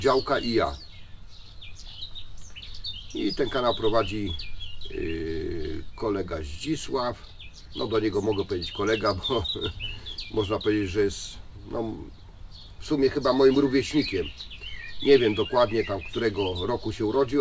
Działka i ja. I ten kanał prowadzi yy, kolega Zdzisław. No do niego mogę powiedzieć kolega, bo można powiedzieć, że jest no, w sumie chyba moim rówieśnikiem. Nie wiem dokładnie tam, którego roku się urodził,